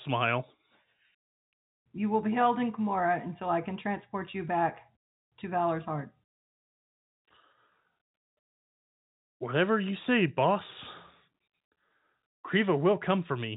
smile. You will be held in Kimura until I can transport you back to Valor's Heart. Whatever you say, boss. Kriva will come for me.